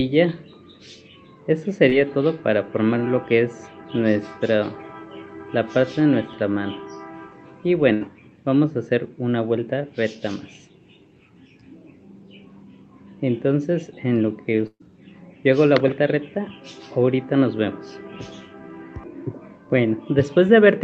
Y ya, eso sería todo para formar lo que es nuestra, la parte de nuestra mano. Y bueno, vamos a hacer una vuelta recta más. Entonces, en lo que yo hago la vuelta recta, ahorita nos vemos. Bueno, después de haber